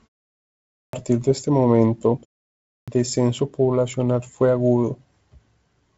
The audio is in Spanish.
partir de ese momento, descenso poblacional fue agudo.